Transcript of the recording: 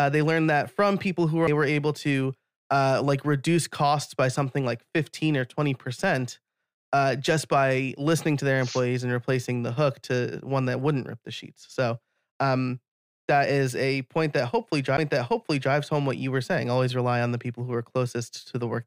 they learned that from people who were they were able to uh, like reduce costs by something like fifteen or twenty percent. Uh, just by listening to their employees and replacing the hook to one that wouldn't rip the sheets. So, um, that is a point that hopefully drives home what you were saying. Always rely on the people who are closest to the work